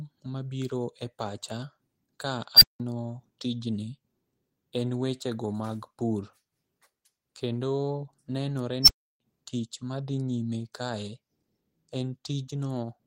mabiro e pacha ka aneno tijni, en wechego mag pur, kendo nenore tich madhi nyime kae en tijno